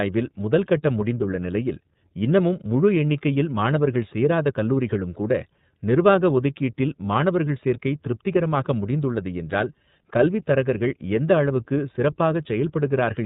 கலந்தாய்வில் முதல் கட்டம் முடிந்துள்ள நிலையில் இன்னமும் முழு எண்ணிக்கையில் மாணவர்கள் சேராத கல்லூரிகளும்கூட நிர்வாக ஒதுக்கீட்டில் மாணவர்கள் சேர்க்கை திருப்திகரமாக முடிந்துள்ளது என்றால் கல்வித் தரகர்கள் எந்த அளவுக்கு சிறப்பாகச் செயல்படுகிறார்கள்